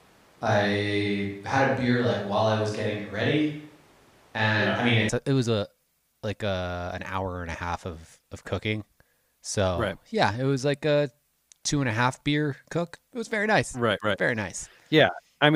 I had a beer like while I was getting it ready, and yeah. I mean it's a, it was a like a uh, an hour and a half of of cooking. So right. yeah, it was like a two and a half beer cook. It was very nice. Right, right, very nice. Yeah, I